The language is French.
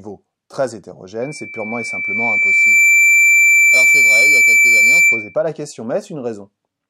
niveau très hétérogène, c'est purement et simplement impossible. Alors c'est vrai, il y a quelques années, on ne se posait pas la question, mais est-ce une raison